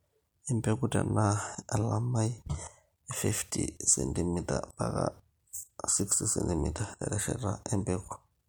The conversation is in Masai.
Empeku tenaa elamai e 50ch-60cm terishat empeku